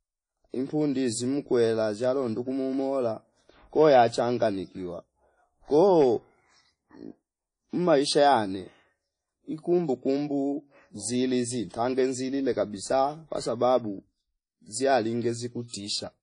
ipu ndizi mkwe la zshyalo nduku muumola ko ya changanyikiwa ko mmaisha ane ikumbu kumbu zilizi tange nzilile kabisa kwasababu ziya linge zikutisha